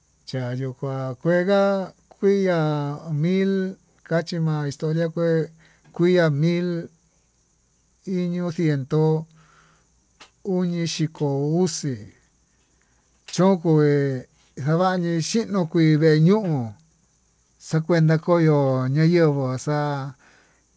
chayió kuá kuenga kuiya mil kachima historia ya kuia mil iño ciento uñi yikó uxi choko hé njavañi xhinokué veí ñuu xakuenta koño, oñayonguo xa'a